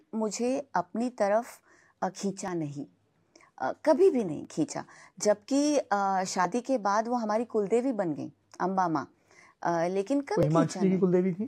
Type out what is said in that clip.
मुझे अपनी तरफ खींचा नहीं कभी भी नहीं खींचा जबकि शादी के बाद वो हमारी कुलदेवी बन गई अम्बा माँ लेकिन कभी खींचा नहीं कुलदेवी थी